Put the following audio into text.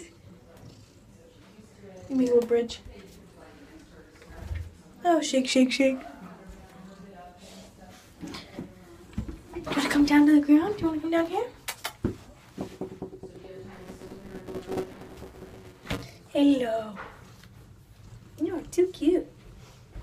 me, little bridge. Oh, shake, shake, shake. Do you want to come down to the ground? Do you want to come down here? Hello. You are too cute.